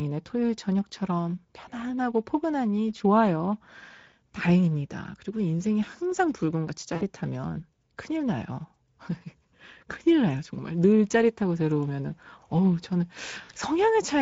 토요일 저녁처럼 편안하고 포근하니 좋아요. 다행입니다. 그리고 인생이 항상 불금같이 짜릿하면 큰일 나요. 큰일 나요, 정말. 늘 짜릿하고 새로우면은, 어우, 저는 성향의